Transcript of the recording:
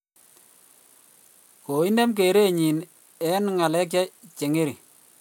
ko inem kerenyi eng ng'alek che ngering'